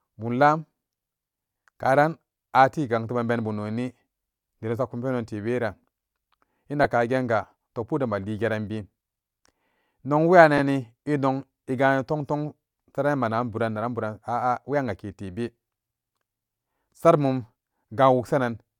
bumlam karan aleke ne meban bum noni nedomsakon pendon teberan inakkagen ga toh pukdem beligeran ben nok wena anni sat mum gan woksadon